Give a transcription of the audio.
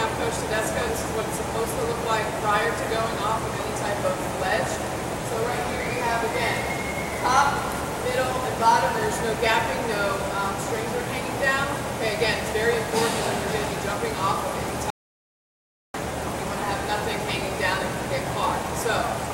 have Coach Tedesco. This is what it's supposed to look like prior to going off of any type of ledge. So right here we have, again, top, middle, and bottom. There's no gapping, no um, strings are hanging down. Okay, again, it's very important when you're going to be jumping off of any type You want to have nothing hanging down that can get caught. So,